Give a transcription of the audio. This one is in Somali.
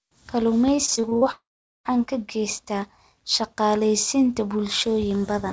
Kalluumaysigu waxa gacan ka geystaa shaqaaleysiinta bulshooyin badan.